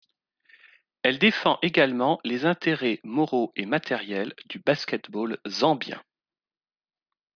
Elle défend également les intérêts moraux et matériels du basket-ball zambien.